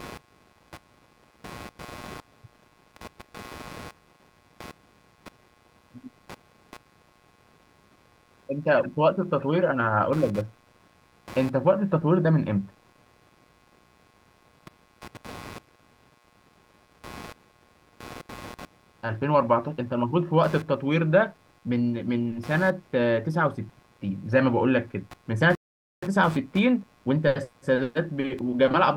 أنت في وقت التطوير أنا هقول لك بس، أنت في وقت التطوير ده من إمتى؟ 2014 انت المفروض في وقت التطوير ده من من سنه آه، 69 زي ما بقول لك كده من سنه 69 وانت السادات بي... وجمال عبد